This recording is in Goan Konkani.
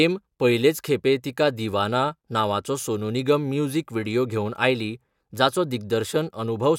पयलेच खेपे तिका दीवाना नांवाचो सोनू निगम म्युझिक व्हिडियो घेवन आयली, जाचो दिग्दर्शन अनुभव